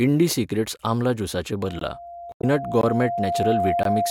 Indisecrets आमला ज्युसाचे बदला क्वॉलिनट गॉरमेट नॅचरल व्हिटा मिक्स